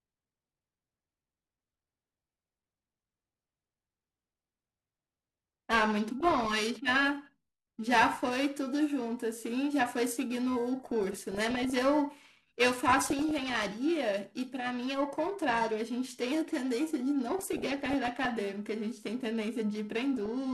Ah, muito bom. Aí já já foi tudo junto assim, já foi seguindo o curso, né? Mas eu eu faço engenharia e para mim é o contrário. A gente tem a tendência de não seguir a carreira acadêmica, a gente tem tendência de ir para a